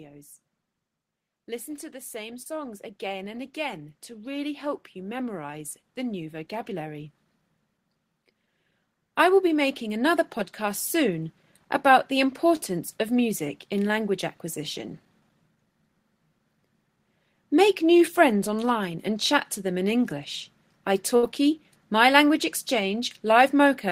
videos. Listen to the same songs again and again to really help you memorize the new vocabulary. I will be making another podcast soon about the importance of music in language acquisition. Make new friends online and chat to them in English italki, My Language Exchange, Live Mocha,